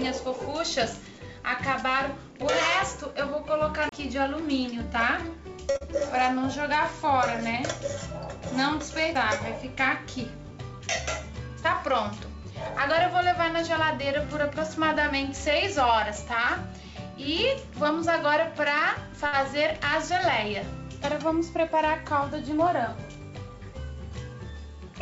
fofuchas, acabaram. O resto eu vou colocar aqui de alumínio, tá? Pra não jogar fora, né? Não desperdiçar, vai ficar aqui. Tá pronto. Agora eu vou levar na geladeira por aproximadamente 6 horas, tá? E vamos agora pra fazer a geleia. Agora vamos preparar a calda de morango